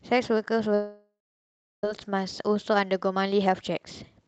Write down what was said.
sex workers working brothels must also undergo monthly health checks